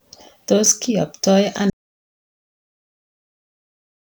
Tos kiyoptoi ano